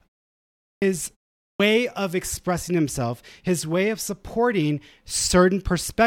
his way of expressing himself, his way of supporting certain perspectives